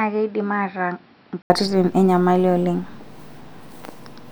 naa keidim ataa nkatitin enyamali oleng'.